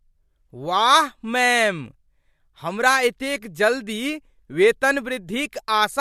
वाह, मैम! हमरा एतेक जल्दी वेतनवृद्धिक आशा